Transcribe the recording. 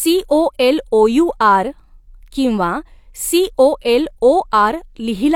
C O L O U R किंवा C O L O R लिहिला